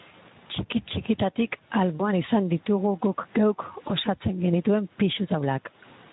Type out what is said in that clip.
Txiki-txikitatik alboan izan ditugu guk geuk osatzen genituen pisu taulak.